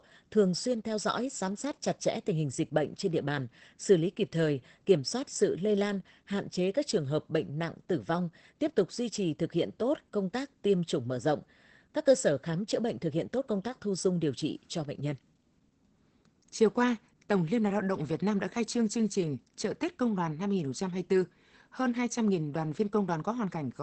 thường xuyên theo dõi, giám sát chặt chẽ tình hình dịch bệnh trên địa bàn, xử lý kịp thời, kiểm soát sự lây lan, hạn chế các trường hợp bệnh nặng tử vong, tiếp tục duy trì thực hiện tốt công tác tiêm chủng mở rộng. Các cơ sở khám chữa bệnh thực hiện tốt công tác thu dung điều trị cho bệnh nhân. Chiều qua, Tổng Liên đoàn Lao động Việt Nam đã khai trương chương trình trợ Tết Công đoàn năm 2024. Hơn 200.000 đoàn viên công đoàn có hoàn cảnh khó